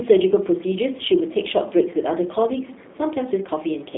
surgical procedures she would take short breaks with other colleagues sometimes with coffee and